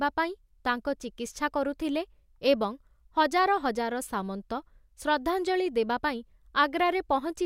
ପାଇଁ ତାଙ୍କ ଚିକିତ୍ସା କରୁଥିଲେ ଏବଂ ହଜାର ହଜାର ସାମନ୍ତ ଶ୍ରଦ୍ଧାଞ୍ଜଳି ଦେବା ପାଇଁ ଆଗ୍ରାରେ ପହଞ୍ଚି